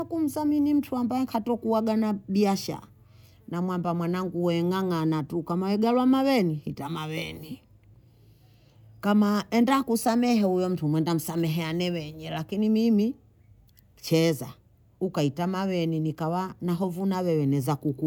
kumdhamini mtu ambaye huntukuwaga na biashaya namwamba mwanangu we ng'ang'ana tu, kama egarwa maweni ita maweni, kama enda akusamehe huyo mntu Mwenda msameheane wenye lakini mimi cheza ukaita maweni nikawa nahovu na wewe naweza